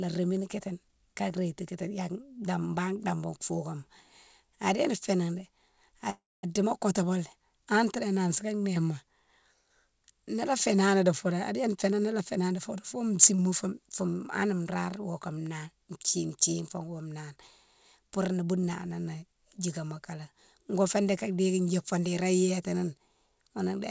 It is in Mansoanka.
la rémini kitine ka rétiti yanne da banne danmbou fougane. adéne fénan adimo kotobo lé entidi anansi némo, nola fé nani di fodo, adéne fénan nolo fénan di fodo, fo isima foune fo hanni rare. o kame nani, thine, thine fo o nane pour no bounané djikéma kala, go fé di ka dérine djikfo déri ayétini ghounne di